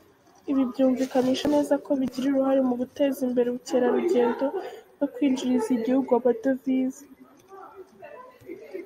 Ibi byumvikanisha neza ko bigira uruhare mu guteza imbere ubukerarugendo no kwinjiriza igihugu amadovize.